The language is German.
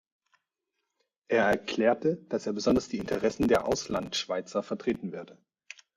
Er erklärte, dass er besonders die Interessen der Auslandschweizer vertreten werde.